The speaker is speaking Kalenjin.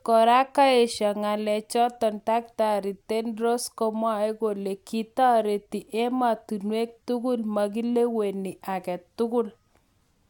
kora kaesho ngalek chaton Dkt Tedros komwae kole :� kitareti ematunwek tukul magileweni agetugul�